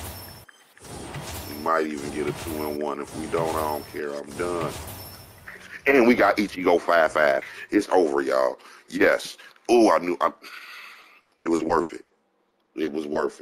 might even get a two and one. If we don't, I don't care. I'm done. And we got Ichigo 5-5. It's over, y'all. Yes. Ooh, I knew. I, it was worth it. It was worth